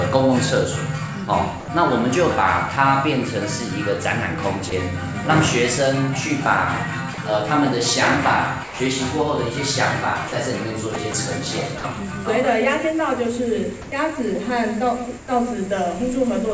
公共厕所，哦，那我们就把它变成是一个展览空间，让学生去把。呃，他们的想法，学习过后的一些想法，在这里面做一些呈现。所谓的鸭先道就是鸭子和稻稻子的互助合作